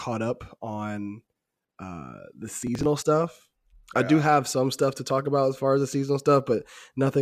caught up on uh, the seasonal stuff. Yeah. I do have some stuff to talk about as far as the seasonal stuff, but nothing